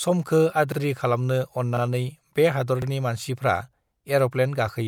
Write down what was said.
समखो आद्रि खालामनो अत्रानै बे हादरनि मानषिफ्रा एरप्लेन गाखोयो